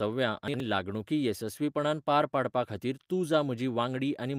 कर्तव्यां आनी लागणुकी येसस्वीपणान पार पाडपाखातीर तूं जा म्हजी वांगडी आनी